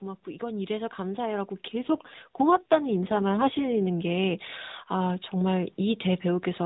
고맙고, 이건 이래서 감사해라고 계속 고맙다는 인사만 하시는 게, 아, 정말 이 대배우께서